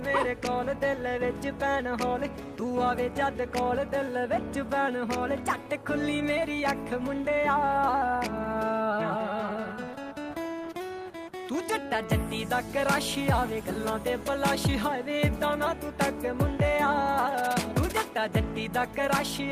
ਮੇਰੇ ਕੋਲ ਦਿਲ ਵਿੱਚ ਪੈਣ ਹੋਲ ਤੂੰ ਆਵੇ ਜਦ ਕੋਲ ਦਿਲ ਵਿੱਚ ਪੈਣ ਹੋਲ ਝੱਟ ਖੁੱਲੀ ਮੇਰੀ ਅੱਖ ਮੁੰਡਿਆ ਤੂੰ ਜੱਟਾ ਜੱਟੀ ਦਾ ਕਰਾਸ਼ ਆਵੇ ਗੱਲਾਂ ਤੇ ਬਲਾਸ਼ ਹਾਵੇ ਤਾਂ ਨਾ ਤੂੰ ਤੱਕ ਮੁੰਡਿਆ ਤੂੰ ਜੱਟਾ ਜੱਟੀ ਦਾ ਕਰਾਸ਼